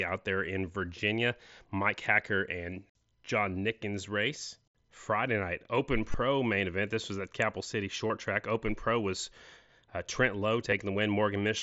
out there in Virginia. Mike Hacker and John Nickens race. Friday night, Open Pro main event. This was at Capital City Short Track. Open Pro was uh, Trent Lowe taking the win. Morgan Mitchell